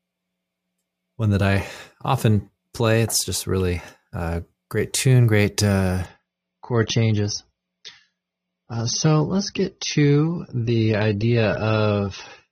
one that I often play. It's just really uh, great tune, great uh, chord changes. Uh, so let's get to the idea of